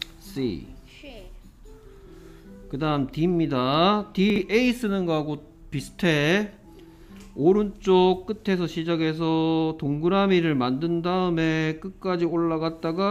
C. C. 그다음 D입니다. D A 쓰는 거하고 비슷해. 오른쪽 끝에서 시작해서 동그라미를 만든 다음에 끝까지 올라갔다가